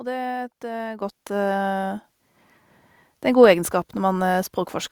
Og det er et godt det er en god egenskap når man er språkforsker.